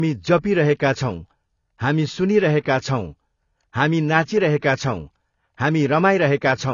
जपीरहेका छौँ, हामी सुनीरहेका छौँ, हामी नाचीरहेका छौँ, हामी रमाइरहेका छौँ।